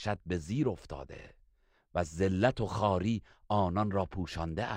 به زیر افتاده و ذلت و خاری آنان را پوشانده